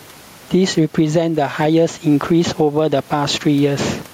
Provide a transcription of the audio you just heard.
this represent the highest increase over the past three years